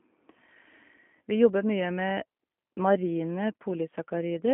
Vi jobber mye med marine polysakkarider.